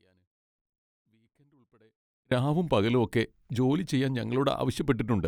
ചെയ്യാന്, രാവും പകലും ഒക്കെ ജോലി ചെയ്യാൻ ഞങ്ങളോട് ആവശ്യപ്പെട്ടിട്ടുണ്ട്.